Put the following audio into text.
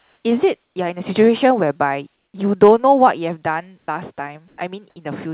is it you are in a situation whereby you don't know what you have done last time I mean in the